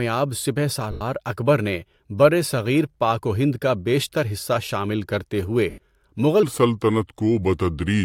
کامیاب سپہ سالار اکبر نے برصغیر پاک و ہند کا بیشتر حصہ شامل کرتے ہوئے مغل سلطنت کو بتدریج